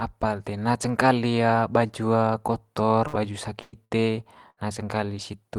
apa lite na cengkali baju kotor baju saki dite, na cengkali situ